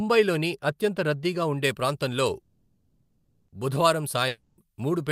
ముంబైలోని అత్యంత రద్దీగా ఉండే ప్రాంతంలో బుధవారం సాయంత్రం మూడు పేలుళ్లు సంభవించాయి.